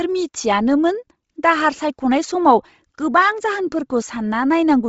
मिथियानोमोन दाहार सायख'नाय समाव गोबां जाहोनफोरखौ सान्ना नायनांगौ